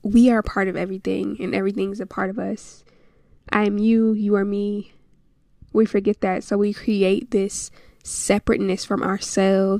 we are part of everything and everything's a part of us. I am you, you are me. We forget that. So we create this separateness from ourselves,